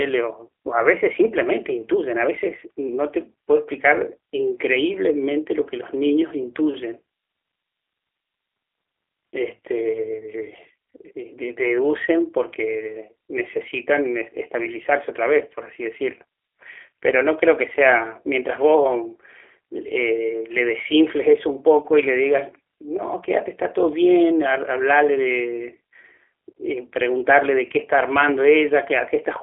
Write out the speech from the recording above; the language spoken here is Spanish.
o, o a veces simplemente intuyen, a veces no te puedo explicar increíblemente lo que los niños intuyen, este, eh, de- deducen porque necesitan es- estabilizarse otra vez, por así decirlo. Pero no creo que sea, mientras vos eh, le desinfles eso un poco y le digas, no, quédate, está todo bien, ha- hablale de eh, preguntarle de qué está armando ella, qué- a qué está